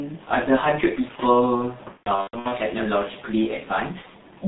are the hundred people uh more technologically advanced